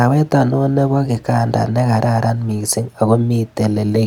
Makawet ano nepo kiganda ne kararan missing akomitei lelegit.